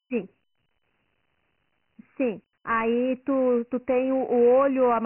Sim, sim. Aí tu, tu tem o o olho